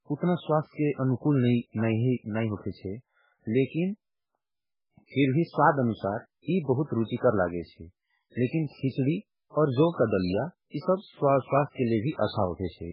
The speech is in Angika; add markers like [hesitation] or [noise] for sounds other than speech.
उतना स्वास्त के अनुकूल [hesitation] नहीं होगे छे, लेकिन फिर ही स्वाद अनुसार, ये बहुत रूचिकर लागे